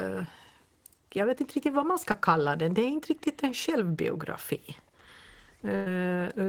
Jag vet inte riktigt vad man ska kalla den. Det är inte riktigt en självbiografi. Eh,